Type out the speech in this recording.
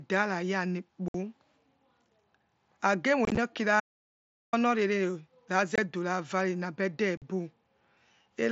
ikhedarayanekpo agemoinokira otonorere razeduravare nabiede ito